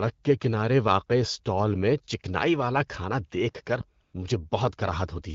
کے کنارے واقع اسٹال میں چکنائی والا کھانا دیکھ کر مجھے بہت کراہت ہوتی